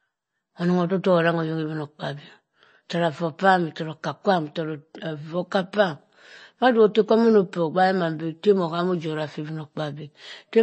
onong ododok arang e oyong ibinokpabi eh. Tara vaa pam, tara oka kwam, tara vokapam. Madi wah otte kwam ono peh ogbak mann bii teh moham ojora kwa ibinokpabi e.